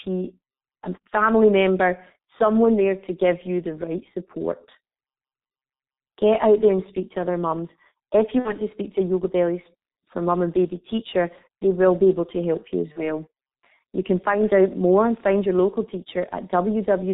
GP, a family member, someone there to give you the right support. Get out there and speak to other mums. If you to speak to YogaBellies for mum and baby teacher, they will be able to help you as well. You can find out more and find your local teacher at